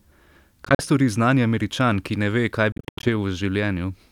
Kaj stori znani Američan, ki ne ve, kaj bi počel v življenju?